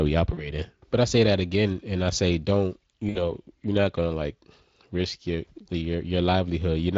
we operate in. But I say that again, and I say don't you know you're not gonna like risk your your your livelihood. You're